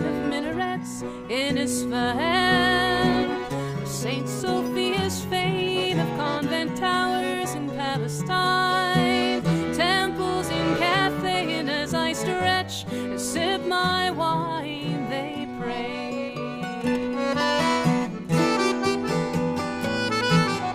of minarets in Isfahan. Saint Sophia this fade of convent.